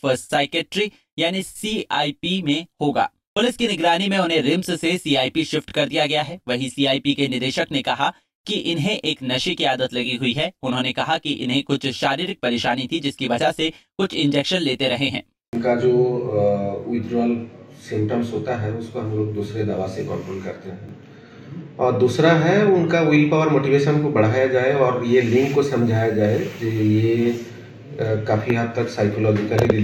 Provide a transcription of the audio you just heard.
psychiatry यानी CIP में होगा पुलिस की निगरानी में उन्हें रिम्स से सीआईपी शिफ्ट कर दिया गया है वहीं सीआईपी के निदेशक ने कहा कि इन्हें एक नशे की आदत लगी हुई है उन्होंने कहा कि इन्हें कुछ शारीरिक परेशानी थी जिसकी वजह से कुछ इंजेक्शन लेते रहे हैं इनका जो विद्रॉल सिम्टम्स होता है उसको हम लोग दूसरे दवा से कंट्रोल करते हैं और दूसरा है उनका विल पावर मोटिवेशन को बढ़ाया जाए और ये लिंक को समझाया जाए कि ये काफ़ी हद तक साइकोलॉजिकली